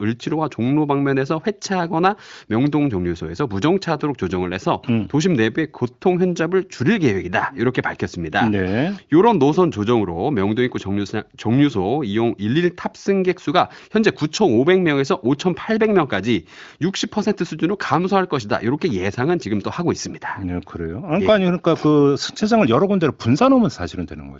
을지로와 종로 방면에서 회차 하거나 명동 정류소에서 무정차도록 조정을 해서 음. 도심 내부의 교통 현잡을 줄일 계획이다. 이렇게 밝혔습니다. 네. 이런 노선 조정으로 명동 입구 정류소, 정류소 이용 11 탑승객 수가 현재 9,500명에서 5,800명까지 60% 수준으로 감소할 것이다. 이렇게 예상은 지금 또 하고 있습니다. 네, 그래요. 예. 아니, 예. 그러니까 그세장을 그러니까 그 여러 군데로 분산하면 사실은 되는 거죠.